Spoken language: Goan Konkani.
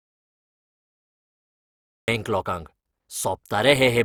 समाजीक बँक लोकांक. सोबता रे हें हे